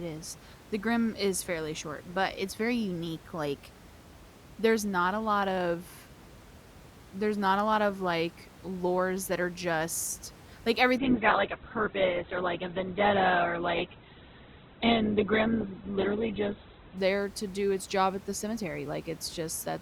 is. The Grim is fairly short, but it's very unique. Like there's not a lot of there's not a lot of like lores that are just like everything's got like a purpose or like a vendetta or like and the grimm's literally just there to do its job at the cemetery like it's just